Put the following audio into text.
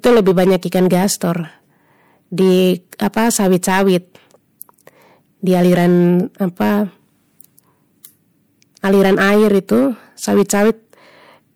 itu lebih banyak ikan gastor, di sawit sawit, di aliran aliran air itu sawit sawit